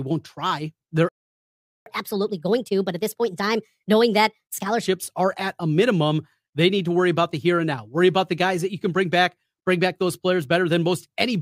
won't try. They're absolutely going to, but at this point in time, knowing that scholarships are at a minimum, they need to worry about the here and now. Worry about the guys that you can bring back bring back those players better than most